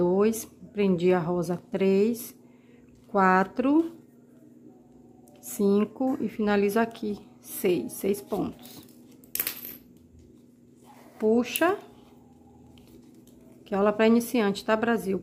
dois, prendi a rosa, três, quatro, cinco e finalizo aqui seis, seis pontos. Puxa, que aula para iniciante, tá, Brasil?